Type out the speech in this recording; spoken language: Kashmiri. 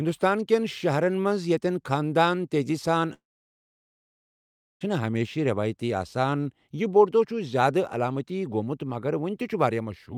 ہندوستان کٮ۪ن شہرَن منٛز یتٮ۪ن خاندان تیزی سان چھِنہٕ ہمیشہ رٮ۪وٲیتی آسان، یہِ بوٚڑ دۄہہ چھُ زیادٕ علامتی گوٚومُت مگر وُنہِ تہِ چھُ واریاہ مشہور۔